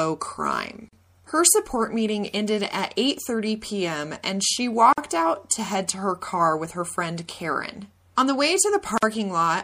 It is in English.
crime. Her support meeting ended at 8:30 p.m. and she walked out to head to her car with her friend Karen. On the way to the parking lot,